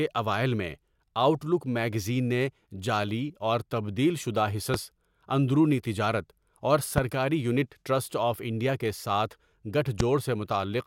اوائل میں، Outlook magazine نے جعلی اور تبدیل شدہ حصص، اندرونی تجارت، اور سرکاری یونٹ ٹرسٹ آف انڈیا کے ساتھ گٹھ جوڑ سے متعلق